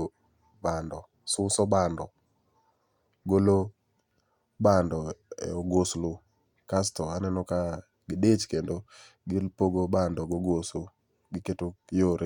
bando, suso bando, golo bando e oguslu .Kasto aneno ka gidich kendo gipogo bando gi ogusu giketo yore